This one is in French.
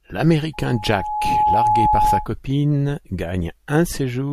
L'américain Jack, largué par sa copine, gagne un séjour